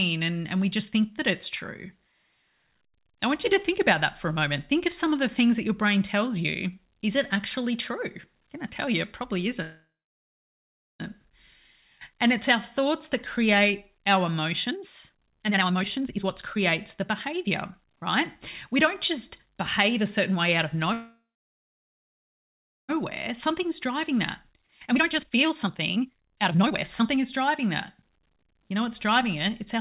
and, and we just think that it's true. I want you to think about that for a moment. Think of some of the things that your brain tells you. Is it actually true? Can I tell you, it probably isn't. And it's our thoughts that create our emotions. And then our emotions is what creates the behavior, right? We don't just behave a certain way out of nowhere, something's driving that. And we don't just feel something out of nowhere, something is driving that. You know what's driving it? It's our